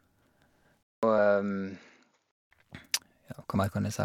Og, ja, hva mer kan jeg si,